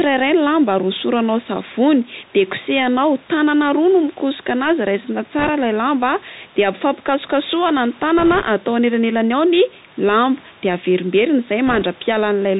tsirairay ny lamba ary osoranao savony de kosehanao tanana roa no mikosoka an'azy raisina tsara ilay lamba a de ampifampikasokasoana ny tanana atao ao anelanelany ao ny lamba de averimberina izay mandra-piala an'ilay